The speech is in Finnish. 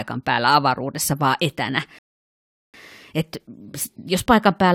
paikan päällä avaruudessa, vaan etänä että jos paikan päällä